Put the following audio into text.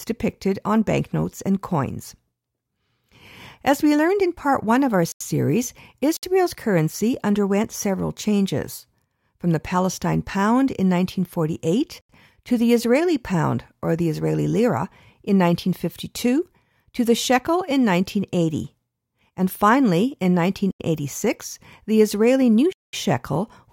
depicted on banknotes and coins. As we learned in part one of our series, Israel's currency underwent several changes from the Palestine pound in 1948 to the Israeli pound, or the Israeli lira, in 1952 to the shekel in 1980. And finally, in 1986, the Israeli new shekel,